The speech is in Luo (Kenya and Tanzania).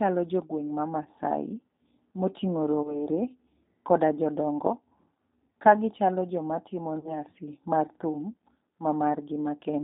chalo jogweng' ma Masaai moting'o rowere koda jodongo .Ka gichalo joma timo nyasi mar thum mamargi ma kende